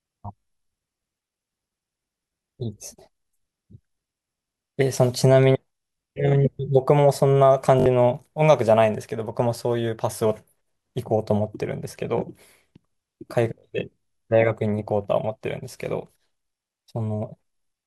あいいですね。え、その、ちなみに、ちなみに僕もそんな感じの、音楽じゃないんですけど、僕もそういうパスを行こうと思ってるんですけど、海外で大学に行こうとは思ってるんですけど、その、